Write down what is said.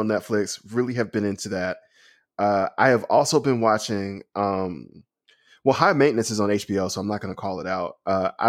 on Netflix. Really have been into that. Uh, I have also been watching um, well, High Maintenance is on HBO, so I'm not going to call it out. Uh, I've